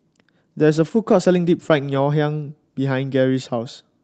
there's a food court selling Deep Fried Ngoh Hiang behind Gerry's house